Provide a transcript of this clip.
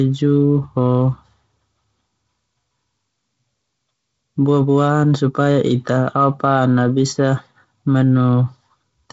keju ho, buah-buahan supaya ita ao pan na bisa manu